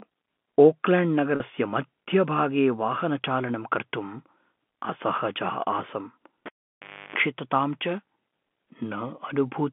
ओकल्याण्ड्नगरस्य मध्यभागे वाहनचालनं कर्तुम् असहजः आसम्, सुरक्षिततां च न